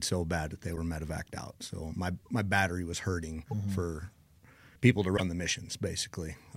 so bad that they were medevaced out. So my my battery was hurting mm-hmm. for people to run the missions, basically,